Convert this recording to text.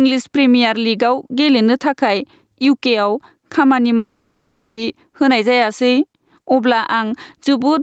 English premier लीगआव गेलेनो थाखाय इउ.के.आव खामानि होनाय जायासै अब्ला आं जोबोद